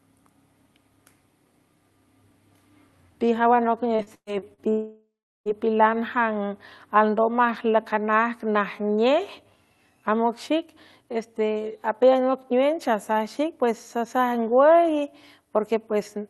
Pijaw anoc nej este nipilan jang alndo majlücanajg najnej amoc xic eapeyanoc nwench asaj xic pues sasaj angwüy porque pues